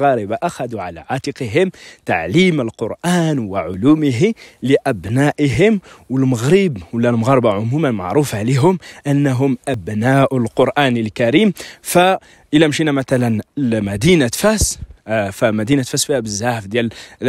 أخذوا على عاتقهم تعليم القرآن وعلومه لأبنائهم والمغرب ولا المغاربة عموما معروف عليهم أنهم أبناء القرآن الكريم فإذا مشينا مثلا لمدينة فاس آه، فمدينه فاس فيها بزاف ديال